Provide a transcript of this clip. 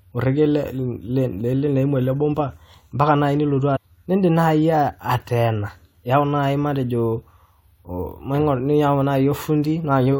oreke le ene neimu ake lbomba mpaka nai nilotu niindim naii ateena, niyauu naii matejo, maniki niyau naii olfundii naa